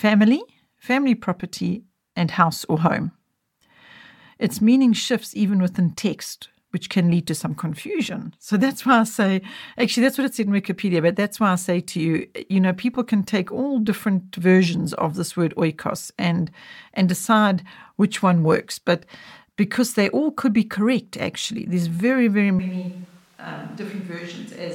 family, family property, and house or home. Its meaning shifts even within text, which can lead to some confusion. So that's why I say, actually, that's what it said in Wikipedia, but that's why I say to you, you know, people can take all different versions of this word oikos and and decide which one works. But because they all could be correct, actually, there's very, very many um, different versions, as